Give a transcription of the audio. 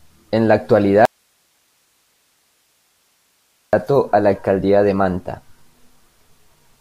En la actualidad, precandidato a la Alcaldía de Manta.